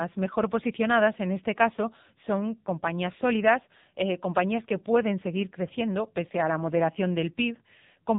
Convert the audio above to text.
mejor posicionadas en este caso son compañías sólidas, eh, compañías que pueden seguir creciendo pese a la moderación del PIB,